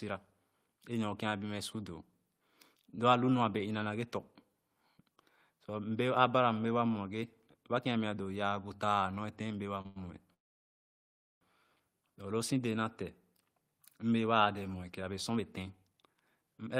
sira ee nor-kèn bee me su doo lo a lu bee i-na nage tɔ̃ a bara m bee wa mue ghe kèn a meah doo yaa taa-ee-nor ee tèn m bee wa mue ghe kpuh loo si dee nate m bee wa ãã dee mue kere a bee sor m bee tèn